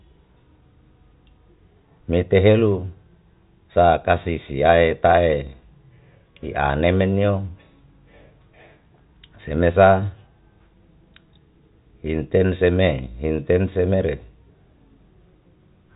mite helu sa kasi siae ta'e iane menio semesa inten seme inten semere